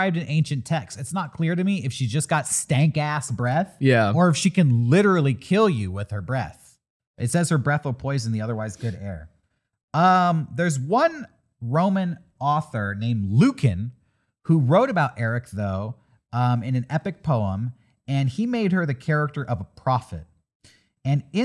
in ancient texts. It's not clear to me if she just got stank ass breath. Yeah. Or if she can literally kill you with her breath. It says her breath will poison the otherwise good air. Um, there's one Roman author named Lucan who wrote about Erichtho, um, in an epic poem, and he made her the character of a prophet. And in